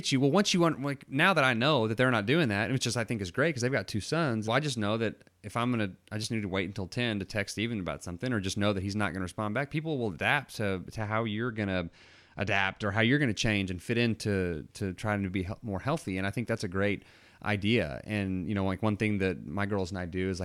reach you." Well, once you want, like now that I know that they're not doing that, which just I think is great because they've got two sons. Well, I just know that if I'm gonna, I just need to wait until ten to text Steven about something, or just know that he's not gonna respond back. People will adapt to to how you're gonna adapt or how you're gonna change and fit into to trying to be more healthy. And I think that's a great idea. And you know, like one thing that my girls and I do is